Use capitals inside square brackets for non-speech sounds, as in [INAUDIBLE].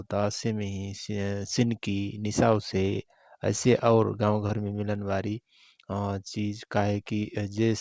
सिमहि, सिनकी, निसाउसे ऐसि और गाउँघरमे मिलन बारी [HESITATION] चिझ काहेकी जे